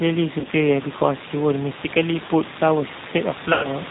clearly superior because you won't mistakenly put flowers instead of flour in